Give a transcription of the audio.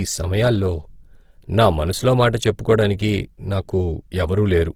సమయాల్లో నా మనసులో మాట చెప్పుకోడానికి నాకు ఎవరూ లేరు.